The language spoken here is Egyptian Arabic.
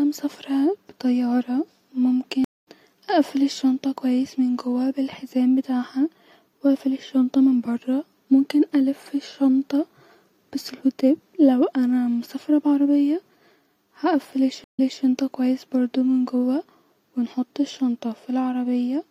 مسافره بطياره ممكن- اقفل الشنطه كويس من جوا بالحزام بتاعها-واقفل الشنطه من برا-ممكن اللف الشنطه-بسولوتيب-لو انا مسافره بعربيه-هقفل الشنطه كويس بردو من جوا-ونحط الشنطه في العربيه-وممكن